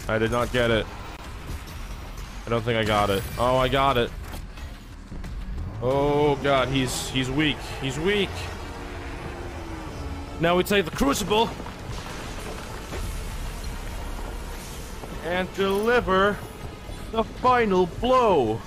I did not get it. I don't think I got it. Oh, I got it. Oh god, he's he's weak. He's weak. Now we take the crucible. and deliver the final blow.